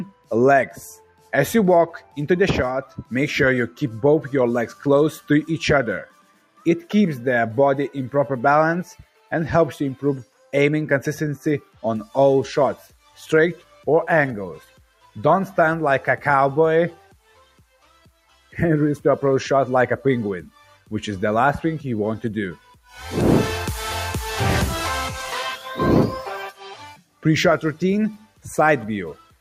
legs. As you walk into the shot, make sure you keep both your legs close to each other. It keeps the body in proper balance and helps to improve aiming consistency on all shots, straight or angles. Don't stand like a cowboy and risk to approach shot like a penguin, which is the last thing you want to do. Pre-shot routine, side view